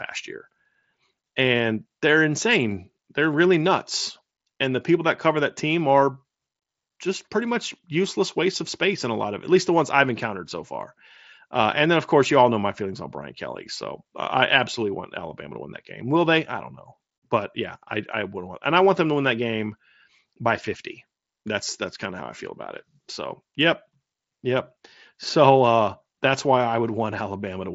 past year, and they're insane. They're really nuts, and the people that cover that team are just pretty much useless waste of space in a lot of, at least the ones I've encountered so far. Uh, and then, of course, you all know my feelings on Brian Kelly. So uh, I absolutely want Alabama to win that game. Will they? I don't know. But yeah, I, I wouldn't want, and I want them to win that game by 50. That's that's kind of how I feel about it. So, yep, yep. So uh, that's why I would want Alabama to